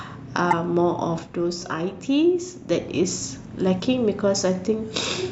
are more of those I_Ts that is lacking because I think